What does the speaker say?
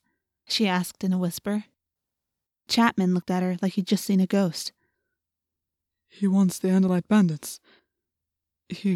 she asked in a whisper. Chapman looked at her like he'd just seen a ghost. He wants the Andalite bandits. He